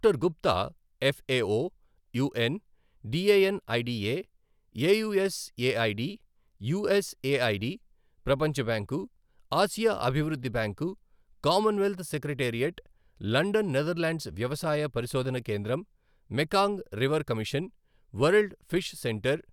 doctor Gupta FAO, UN, DANIDA, AUSAID, USAID, ప్రపంచబ్యాంకు, ఆసియా అభివృద్ధి bank, commonwealth secretariat, London Netherlands వ్యవసాయ పరిశోధన కేంద్రం, Mekong river commission, world fish centre,